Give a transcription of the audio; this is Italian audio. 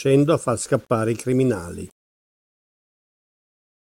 a far scappare i criminali.